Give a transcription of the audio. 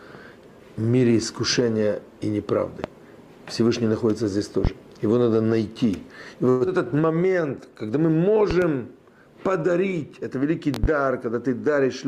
мире искушения и неправды. Всевышний находится здесь тоже. Его надо найти. И вот этот момент, когда мы можем подарить, это великий дар, когда ты даришь